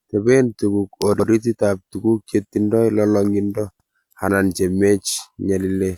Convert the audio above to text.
teben tunguk orititab tuguk che tingdoi lolong'indo anan che mech nyalil.